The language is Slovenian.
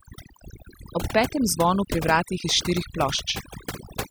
Ob petem zvonu pri vratih iz štirih plošč.